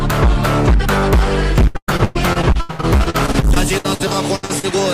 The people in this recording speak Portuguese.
sem maconha segurando.